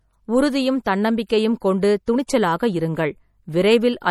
உறுதியும் தன்னம்பிக்கையும் கொண்டு துணிச்சலாக இருங்கள், விரைவில்